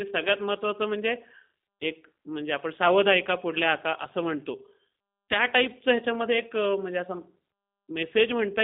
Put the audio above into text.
सगळ्यात महत्त्वाचं म्हणजे एक म्हणजे आपण सावध ऐका पुढल्या आका असं म्हणतो त्या टाईपचं ह्याच्यामध्ये एक म्हणजे असं मेसेज म्हणता